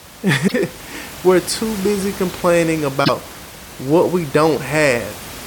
we're too busy complaining about what we don't have